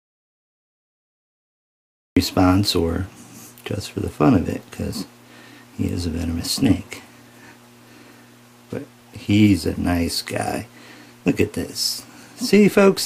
response or just for the fun of it, because he is a venomous snake. But he's a nice guy. Look at this. See folks,